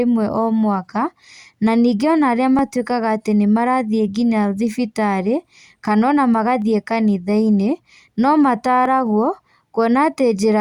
rĩmwe o mwaka, na ningĩ ona arĩa matuĩkaga atĩ nĩmarathiĩ nginya thibitarĩ, kana ona magathiĩ kanithainĩ, nomataragwo, kuona atĩ njĩra